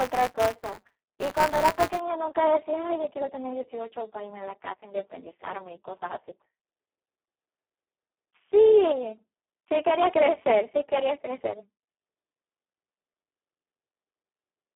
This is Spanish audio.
otra cosa. Y cuando era pequeña nunca decía, ay, yo quiero tener 18 para irme a la casa, independizarme y cosas así. Sí, sí quería crecer, sí querías crecer.